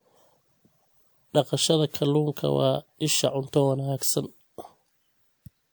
Dhaqashada kalluunka waa isha cunto wanaagsan.